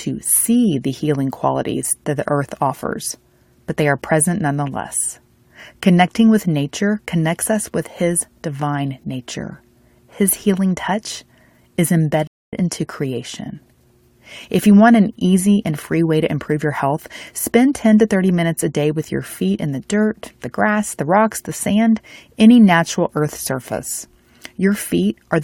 to see the healing qualities that the earth offers, but they are present nonetheless. Connecting with nature connects us with His divine nature. His healing touch is embedded into creation. If you want an easy and free way to improve your health, spend 10 to 30 minutes a day with your feet in the dirt, the grass, the rocks, the sand, any natural earth surface. Your feet are